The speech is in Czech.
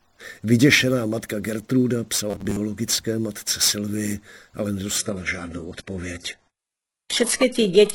Vyděšená matka Gertruda psala biologické matce Sylvii, ale nedostala žádnou odpověď. Všechny ty děti,